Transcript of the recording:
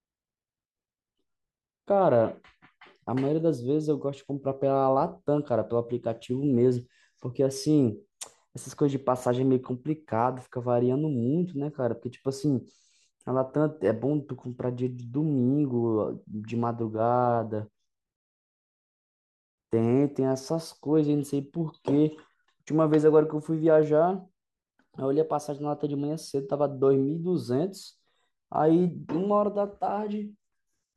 Cara, a maioria das vezes eu gosto de comprar pela Latam, cara, pelo aplicativo mesmo, porque assim, essas coisas de passagem é meio complicado, fica variando muito, né, cara? Porque, tipo assim, a Latam é bom tu comprar dia de domingo, de madrugada, tem, tem essas coisas, eu não sei por quê. Última vez agora que eu fui viajar, eu olhei a passagem na Latam de manhã cedo, tava 2.200 aí uma hora da tarde.